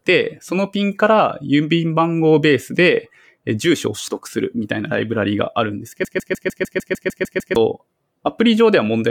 て、そのピンから郵便番号ベースで住所を取得するみたいなライブラリがあるんですけと、アプリ上では問題